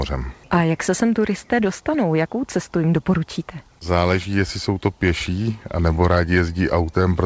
mořem. A jak se sem turisté dostanou? Jakou cestu jim doporučíte? Záleží, jestli jsou to pěší, anebo rádi jezdí autem,